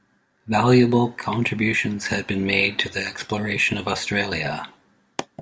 Valuable contributions had been made to the exploration of Australia.